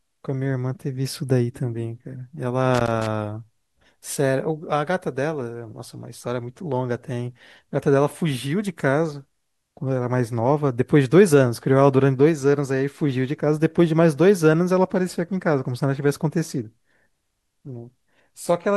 com a minha irmã teve isso daí também, cara. Ela, sério, o- a gata dela, nossa, uma história muito longa tem. A gata dela fugiu de casa quando ela era mais nova, depois de dois anos, criou ela durante dois anos aí, fugiu de casa. Depois de mais dois anos, ela apareceu aqui em casa, como se nada tivesse acontecido. né? Só que ela